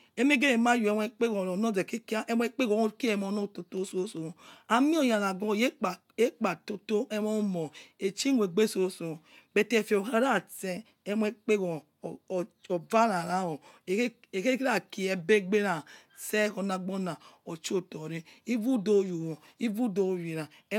emegeme ma yor emoi ikpegor nozeke kia emo ikpegoro kie emo nor toto soso ami oya nagor oya ekpa toto emor omo echimoi egbe soso but efe okhara ste emoi ikoegor or orvara wor ekhe ekhe rakie egbe egbera ste kho nagbona otchio otore evan thou ovie uwo even thou ovie era